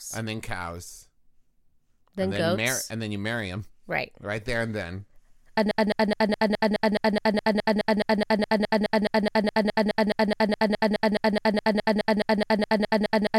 And then cows. Then and then goats. Mar- and then you marry them. Right. Right there and then. Another as